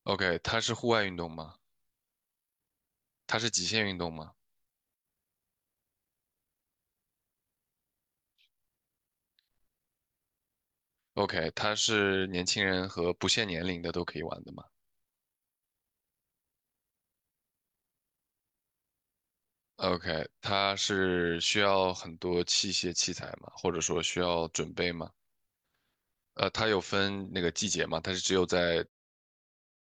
？OK，它是户外运动吗？它是极限运动吗？OK，它是年轻人和不限年龄的都可以玩的吗？OK，它是需要很多器械器材吗？或者说需要准备吗？呃，它有分那个季节吗？它是只有在夏天或者冬天